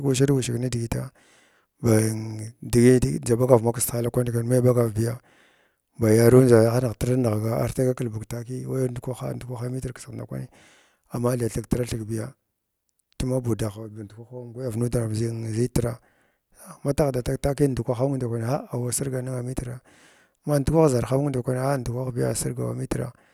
ushit ushig nidigita ban digi ndʒa ɓagar maks tihala kwang ndakwani mai ɓagavi biya ba yaamw manightr nighga ar fagk albug takiya wai ndukwaha ndukwaha mitr kskigha ndukwahi amathai thigta thig tuma badagh bandukwah wam gwayav nuda ba baʒtra ah na taghda tag takiya ndukwaha amung ndakunni gha awa sirganing amitra ma ndukwah zarharaming ndakwwani ah nfukwah biya asirgawa mitra